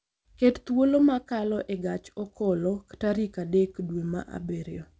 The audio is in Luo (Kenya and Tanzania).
Ket thuolo ma kalo e gach okolo tarik adek dwe ma abiriyo